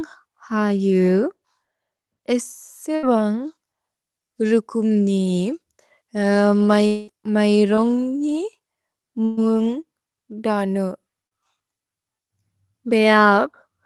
हयु, एसिबन्ग् रुकुम् नि मय् रोन्ग् नि मुन्ग् दनु। भेअप्